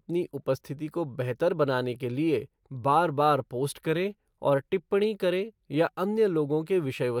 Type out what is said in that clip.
अपनी उपस्थिति को बेहतर बनाने के लिए बार बार पोस्ट करें और टिप्पणी करें या अन्य लोगों के विषय